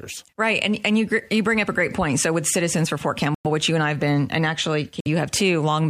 Right, and and you you bring up a great point. So with Citizens for Fort Campbell, which you and I have been, and actually Katie, you have too, long